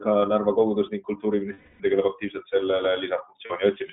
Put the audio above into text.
Narva kogudus ning kultuuriministeerium tegeleb aktiivselt sellele lisafunktsiooni otsimisega.